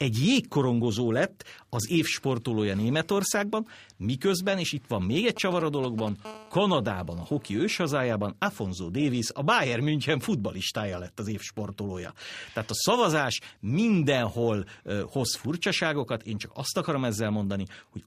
egy jégkorongozó lett az évsportolója Németországban, miközben, és itt van még egy csavar a dologban, Kanadában, a hoki őshazájában Afonso Davis a Bayern München futbalistája lett az év sportolója. Tehát a szavazás mindenhol ö, hoz furcsaságokat, én csak azt akarom ezzel mondani, hogy